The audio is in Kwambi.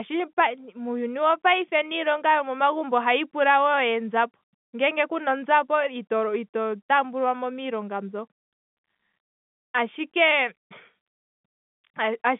shaashi muuyuni wopayife niilonga yomo magumbo ohayi pula wo eenzapo, ngeenge kuna onzapo ito- ito tambulwamo miilonga mbyo, ashike,